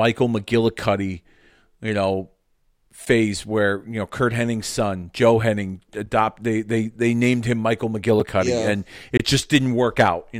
Michael McGillicutty, you know, phase where you know Curt Hennig's son Joe Hennig adopt they they they named him Michael McGillicutty yeah. and it just didn't work out. You